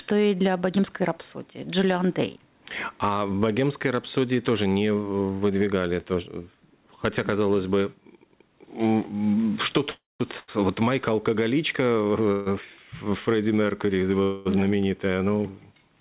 что и для «Богемской рапсодии» Джулиан Дэй. А в «Богемской рапсодии» тоже не выдвигали. Тоже. Хотя, казалось бы, что тут, вот Майка алкоголичка, Фредди Меркьюри, его знаменитая. Ну,